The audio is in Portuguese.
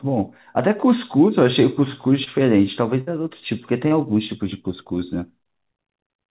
bom. Até cuscuz, eu achei o cuscuz diferente. Talvez era outro tipo, porque tem alguns tipos de cuscuz, né?